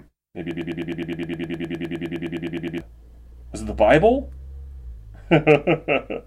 maybe was it the Bible? and